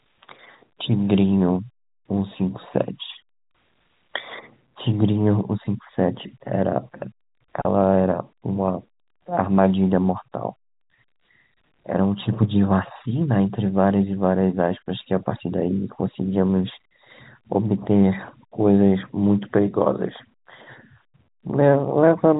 Tigrinho cento e cinquenta e sete Tigrinho cento e cinquenta e sete era Ela era uma armadilha mortal. Era um tipo de vacina, entre várias e várias aspas, que a partir daí conseguíamos obter coisas muito perigosas. Le- Levando